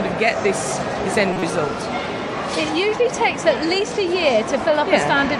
of get this this end result? It usually takes at least a year to fill up yeah. a standard